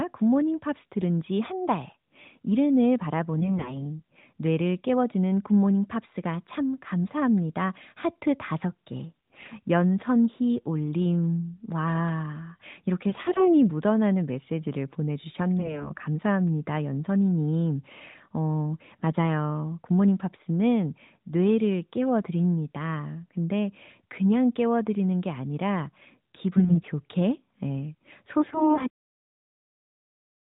굿모닝 팝스 들은 지 한 달. 이른을 바라보는 나이, 뇌를 깨워주는 굿모닝 팝스가 참 감사합니다. 하트 다섯 개. 연선희 올림. 와, 이렇게 사랑이 묻어나는 메시지를 보내주셨네요. 감사합니다, 연선희님. 어, 맞아요. 굿모닝 팝스는 뇌를 깨워드립니다. 근데 그냥 깨워드리는 게 아니라 기분이 좋게, 예, 소소하지만 확실한